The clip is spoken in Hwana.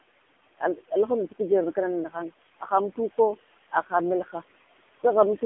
al alahunda tukujerana kanana, nahan haha amtuko, haha melha, haha amtuko